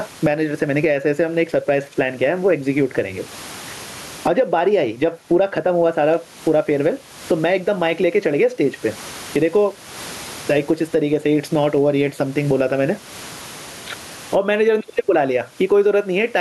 manager से मैंने कहा ऐसे ऐसे हमने एक सरप्राइज प्लान किया है हम वो एग्जीक्यूट करेंगे और जब बारी आई जब पूरा खत्म हुआ सारा पूरा फेयरवेल तो मैं एकदम माइक लेके चढ़ गया स्टेज पे कि देखो लाइक कुछ इस तरीके से it's not over yet something बोला था मैंने और मैनेजर ने मुझे बुला लिया कि कोई जरूरत नहीं है टाइम